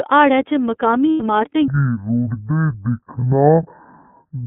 हाड़ै च मकामी अमारतें गी रुढ़दे दिक्खना